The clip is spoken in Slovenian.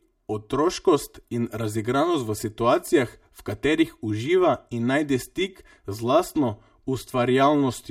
otroškost in razigranost v situacijah, v katerih uživa in najde stik z lastno ustvarjalnostjo.